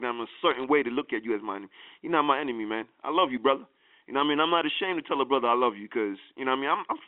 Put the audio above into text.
a certain way to look at you as my enemy. You're not my enemy, man. I love you, brother. You know what I mean? I'm not ashamed to tell a brother I love you because you know what I mean. I'm, I'm